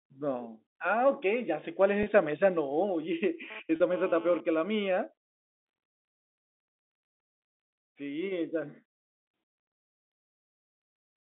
No. Ah, ok, ya sé cuál es esa mesa. No, oye, esa mesa está peor que la mía. Sí, esa.